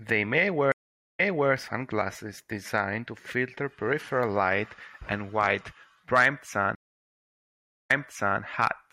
They may wear sunglasses designed to filter peripheral light and wide-brimmed sun hats.